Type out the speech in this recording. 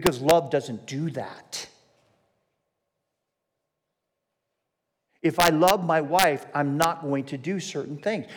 because love doesn't do that. If I love my wife, I'm not going to do certain things.